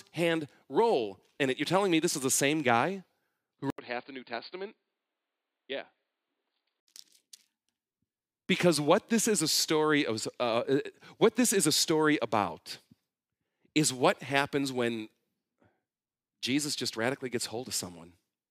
hand role in it. You're telling me this is the same guy who wrote half the New Testament? Yeah. Because what this is a story of, uh, what this is a story about is what happens when Jesus just radically gets hold of someone.